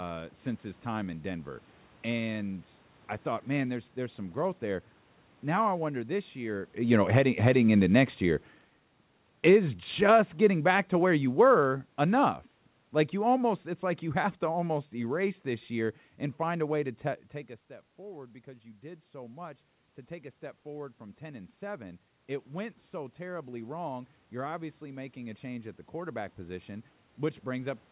uh, since his time in Denver. And I thought, man, there's there's some growth there. Now I wonder this year, you know, heading heading into next year is just getting back to where you were enough. Like you almost, it's like you have to almost erase this year and find a way to take a step forward because you did so much to take a step forward from 10 and 7. It went so terribly wrong. You're obviously making a change at the quarterback position, which brings up